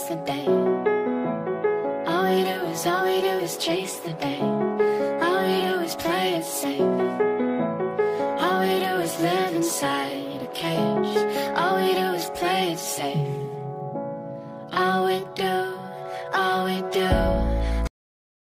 the day All we do is, all we do is chase the day All we do is play it safe All we do is live inside a cage All we do is play it safe All we do, all we do